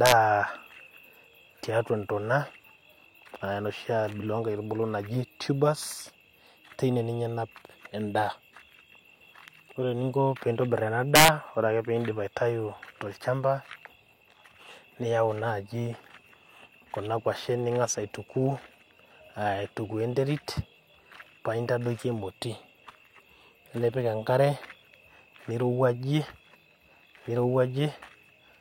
endaa tiatua ntona ah noshi abila onkaitubulu naji tubers teine ninye enap endaa. Ore ninko piintobirr enadaa, ore ake piindip aitayu tolchamba niyau naji kuna kuashin ning'as aituku aaitukuo enterit paaintadoiki emoti, nipik enkare nirowuajie nirowuajie